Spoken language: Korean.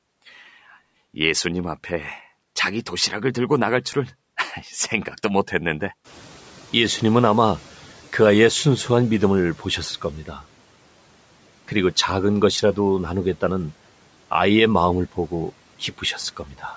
예수님 앞에 자기 도시락을 들고 나갈 줄은 생각도 못 했는데. 예수님은 아마 그 아이의 순수한 믿음을 보셨을 겁니다. 그리고 작은 것이라도 나누겠다는 아이의 마음을 보고 기쁘셨을 겁니다.